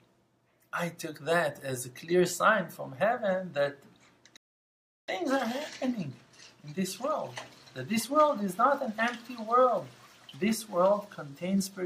I took that as a clear sign from heaven that things are happening in this world. That this world is not an empty world. This world contains